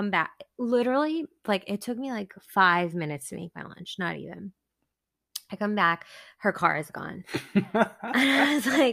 back. Literally, like it took me like five minutes to make my lunch, not even. I come back, her car is gone. and I was like,